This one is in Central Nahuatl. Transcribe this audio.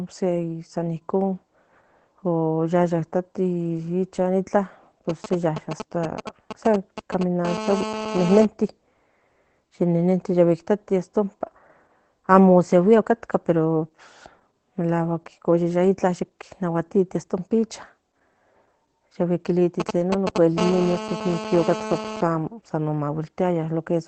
telegonsan icon oyaya tati nichan amo ni shiaguia melacuatl nahuatiti asta ompa nichan kiliti pues in niños maguitiaya in